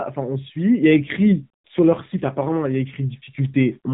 enfin, on suit. Il y a écrit sur leur site, apparemment, il y a écrit difficulté